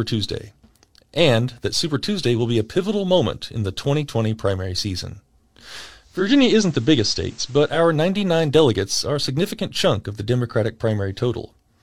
Tuesday, and that Super Tuesday will be a pivotal moment in the 2020 primary season. Virginia isn't the biggest state, but our 99 delegates are a significant chunk of the Democratic primary total.